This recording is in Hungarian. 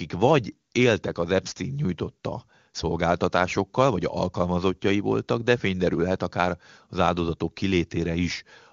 vagy éltek az Epstein nyújtotta szolgáltatásokkal, vagy alkalmazottjai voltak, de fényderülhet akár az áldozatok kilétére is.